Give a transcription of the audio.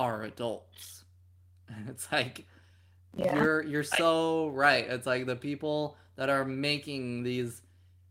are adults. And it's like yeah. you're you're so right. It's like the people that are making these